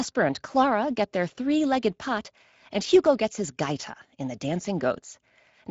Casper and Clara get their three legged pot, and Hugo gets his gaita in the dancing goats.